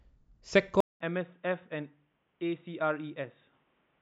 SecCom M S F and A C R E S